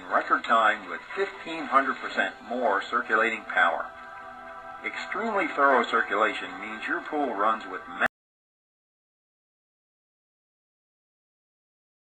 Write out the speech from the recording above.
record time with 1500% more circulating power. Extremely thorough circulation means your pool runs with